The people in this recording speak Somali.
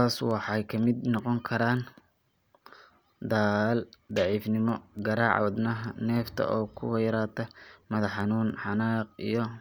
waxaa ka mid noqon kara daal, daciifnimo, garaaca wadnaha, neefta oo ku yaraata, madax-xanuun, xanaaq, iyo